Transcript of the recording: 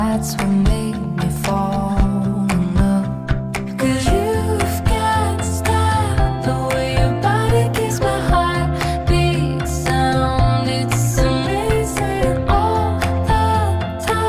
that's what